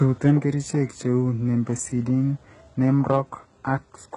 suuten kerichek cheu Nimbecidine, Neemroc 0.03% ak